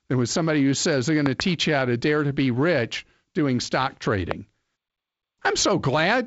than with somebody who says they're going to teach you how to dare to be rich doing stock trading. I'm so glad